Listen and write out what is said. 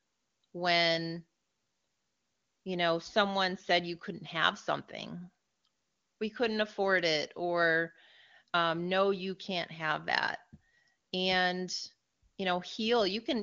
when, you know, someone said you couldn't have something, we couldn't afford it, or um, no, you can't have that. And, you know, heal. You can